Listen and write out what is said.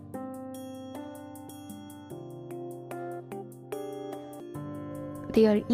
They are